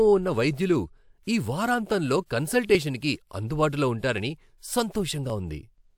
ఉన్న వైద్యులు ఈ వారాంతంలో కన్సల్టేషన్కి అందుబాటులో ఉంటారని సంతోషంగా ఉంది.